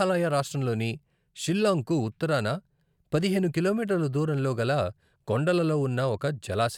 రాష్ట్రంలోని షిల్లాంగ్కు ఉత్తరాన పదిహేను కిలోమీటర్ల దూరంలో గల కొండలలో ఉన్న ఒక జలాశయం.